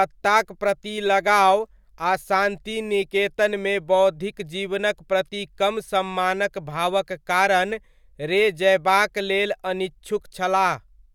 कलकत्ताक प्रति लगाव आ शान्तिनिकेतनमे बौद्धिक जीवनक प्रति कम सम्मानक भावक कारण रे जयबाक लेल अनिच्छुक छलाह।